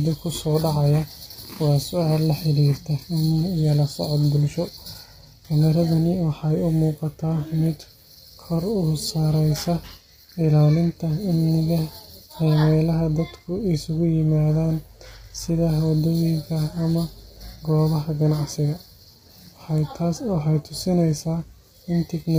ku soo dhacaya waa su'aal la xiriirta amni iyo la socod bulsho. Kaamiradani waxay u muuqataa mid kor u saaraysa ilaalinta amniga ee meelaha dadku isugu yimaadaan sida waddooyinka ama goobaha ganacsiga. Waxay tusinaysaa in